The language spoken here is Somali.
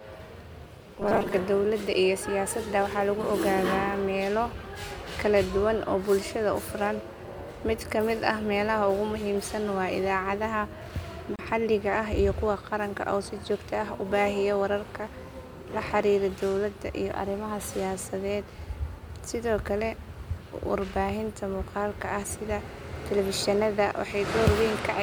Wararka dowladda iyo siyaasadda waxaa lagu ogaadaa meelo kala duwan oo bulshada u furan. Mid ka mid ah meelaha ugu muhiimsan waa idaacadaha maxalliga ah iyo kuwa qaranka oo si joogto ah u baahiya wararka la xiriira dowladda iyo arrimaha siyaasadeed. Sidoo kale warbaahinta muuqaalka ah sida telefishinnada waxay door weyn ka